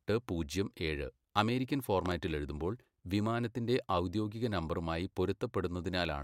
എട്ട്, പൂജ്യം ഏഴ് അമേരിക്കൻ ഫോർമാറ്റിൽ എഴുതുമ്പോൾ വിമാനത്തിന്റെ ഔദ്യോഗിക നമ്പറുമായി പൊരുത്തപ്പെടുന്നതിനാലാണ്